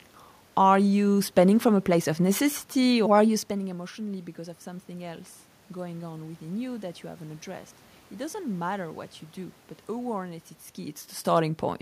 Are you spending from a place of necessity or are you spending emotionally because of something else going on within you that you haven't addressed? It doesn't matter what you do, but awareness is key, it's the starting point.